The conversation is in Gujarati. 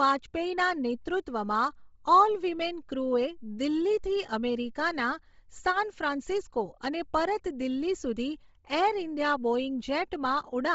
વાજપેયીના નેતૃત્વમાં ઓલ વીમેન ક્રૂએ દિલ્લીથી અમેરિકાના સાન ફ્રાન્સિસ્કો અને પરત દિલ્લી સુધી ઍર ઇન્ડિયા બૉઇંગ જેટમાં